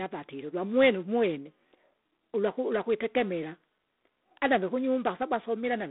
avatile ulwamwene lwamwene umwene, ulwaku ulwakuitekemera, adave kunyumba kwasabu asomile anave